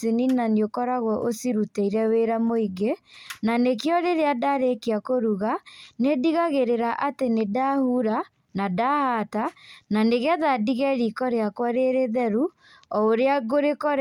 gũcinina nĩ ũkoragwo ũcirutĩire wĩra mũingĩ, na nĩkĩo rĩrĩa ndarĩkia kũruga, nĩ ndigagĩrĩra atĩ nĩndahura, na ndahata, na nĩ ngetha ndige riko rĩakwa rĩrĩtheru, oũrĩa ngũrĩkorete